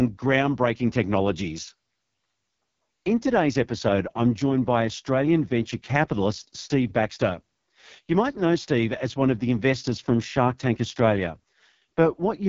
and groundbreaking technologies. In today's episode, I'm joined by Australian venture capitalist Steve Baxter. You might know Steve as one of the investors from Shark Tank Australia. But what you